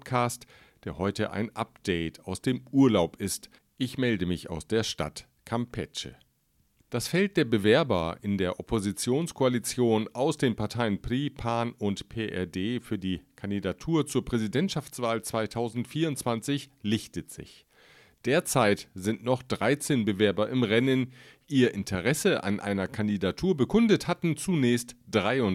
der heute ein Update aus dem Urlaub ist. Ich melde mich aus der Stadt Campeche. Das Feld der Bewerber in der Oppositionskoalition aus den Parteien PRI, PAN und PRD für die Kandidatur zur Präsidentschaftswahl 2024 lichtet sich. Derzeit sind noch 13 Bewerber im Rennen. Ihr Interesse an einer Kandidatur bekundet hatten zunächst